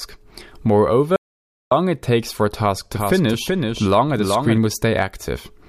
Moreover, longer it takes for a task to finish, the longer the screen will stay active.